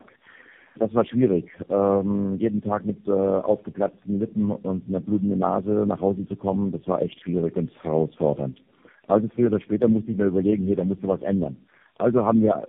Das war schwierig. Ähm, jeden Tag mit äh, aufgeplatzten Lippen und einer blutenden Nase nach Hause zu kommen, das war echt schwierig und herausfordernd. Also früher oder später musste ich mir überlegen, hey, da musst du was ändern. Also haben wir